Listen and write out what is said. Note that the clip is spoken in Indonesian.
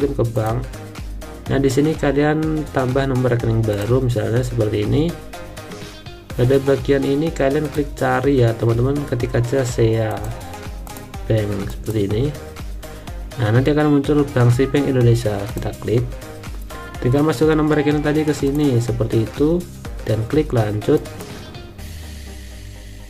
ke bank nah di sini kalian tambah nomor rekening baru misalnya seperti ini pada bagian ini kalian klik cari ya teman-teman ketik aja saya bank seperti ini nah nanti akan muncul bank Bank Indonesia kita klik tinggal masukkan nomor rekening tadi ke sini seperti itu dan klik lanjut